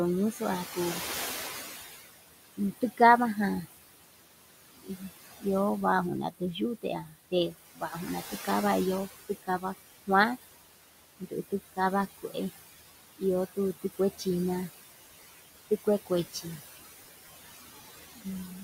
ñuxua, kuu tukava ján iho vajuna texhutia te vajuna tuu kava iho tukava njuan ndutu kava kue, iho tu tukue china tu keu kuechi